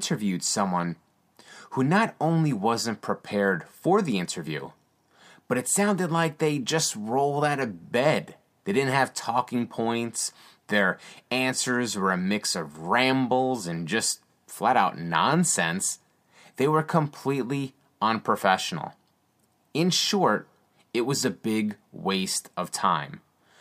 interviewed someone who not only wasn't prepared for the interview, but it sounded like they just rolled out of bed. They didn't have talking points. Their answers were a mix of rambles and just flat out nonsense. They were completely unprofessional. In short, it was a big waste of time.